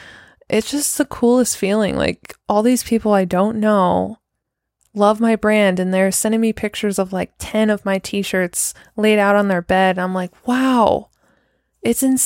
it's just the coolest feeling. Like, all these people I don't know love my brand and they're sending me pictures of like 10 of my t-shirts laid out on their bed. I'm like, "Wow. It's